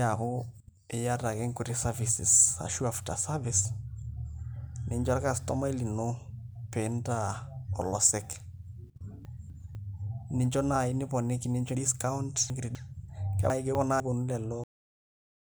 aaku iata nkuti services ashu after services pee incho orkastomai lino pee intaa olosek nincho naai niponiki nincho ekiti discount keeku naai keponu lelo